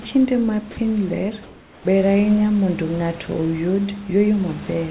kinde ma piny ler, ber ahinya mondo ng'ato oyud yueyo maber.